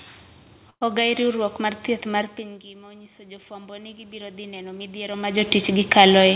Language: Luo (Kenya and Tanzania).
Ogai riwruok mar thieth mar piny ngima onyiso jofwambo ni gibirodhineno midhiero majotijgi kaloe.